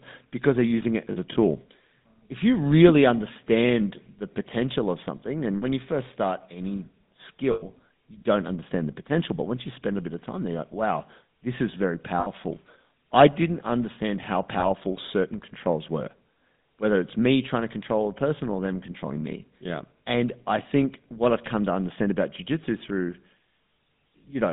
because they're using it as a tool. If you really understand the potential of something, and when you first start any skill, you don't understand the potential, but once you spend a bit of time there, you're like, wow, this is very powerful. I didn't understand how powerful certain controls were, whether it's me trying to control a person or them controlling me. Yeah. And I think what I've come to understand about jujitsu through – you know,